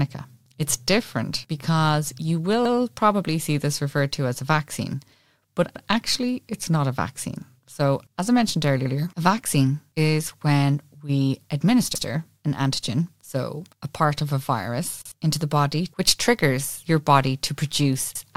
It's different because you will probably see this referred to as a vaccine, but actually, it's not a vaccine. So, as I mentioned earlier, a vaccine is when we administer an antigen so a part of a virus, into the body, which triggers your body to produce